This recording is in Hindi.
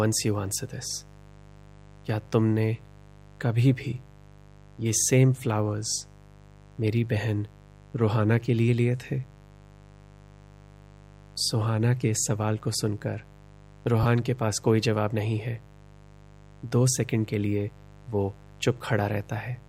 once you answer this. क्या तुमने कभी भी ये सेम फ्लावर्स मेरी बहन रोहाना के लिए लिए थे सुहाना के सवाल को सुनकर रोहान के पास कोई जवाब नहीं है दो सेकंड के लिए वो चुप खड़ा रहता है